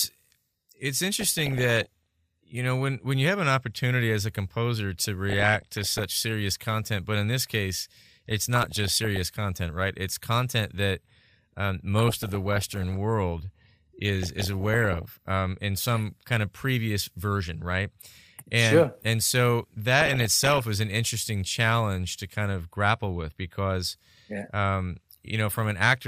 it's interesting that you know when when you have an opportunity as a composer to react to such serious content but in this case it's not just serious content right it's content that um, most of the western world is is aware of um, in some kind of previous version right and sure. and so that in itself is an interesting challenge to kind of grapple with because yeah. um, you know from an actor's